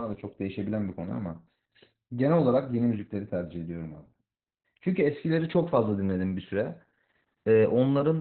da çok değişebilen bir konu ama genel olarak yeni müzikleri tercih ediyorum abi. Çünkü eskileri çok fazla dinledim bir süre. Ee, onların